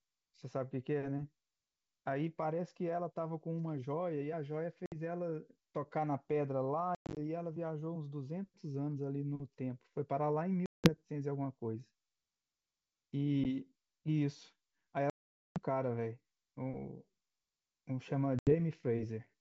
Você sabe o que que é, né? Aí parece que ela estava com uma joia e a joia fez ela tocar na pedra lá e aí ela viajou uns 200 anos ali no tempo. Foi parar lá em 1700 e setecentos e alguma coisa. E e isso. Aí ela cara, velho. Um, um chama Jamie Fraser.